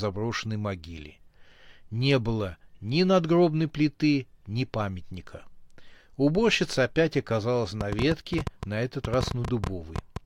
заброшенной могиле. Не было ни надгробной плиты, ни памятника. Уборщица опять оказалась на ветке, на этот раз на дубовой.